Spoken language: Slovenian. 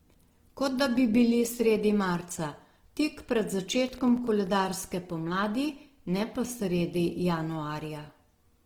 Kot da bi bili sredi marca, tik pred začetkom koledarske pomladi, ne pa sredi januarja.